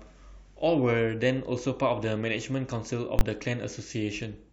all were then also part of the management Council of the clan association